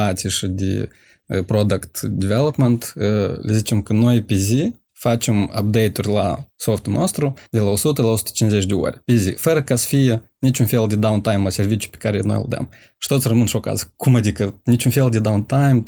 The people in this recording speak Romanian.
și de uh, product development, uh, le zicem că noi pe zi facem update-uri la softul nostru de la 100 la 150 de ori pe zi, fără ca să fie niciun fel de downtime la serviciu pe care noi îl dăm. Și toți rămân șocați. Cum adică niciun fel de downtime,